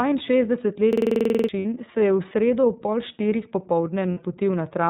Dvainšestdesetletni domačin se je v sredo ob pol štirih popoldne napotil na